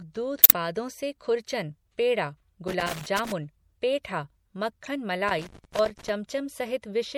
दूध उत्पादों से खुरचन, पेड़ा, गुलाब जामुन, पेठा, मक्खन मलाई और चमचम सहित विशिष्ट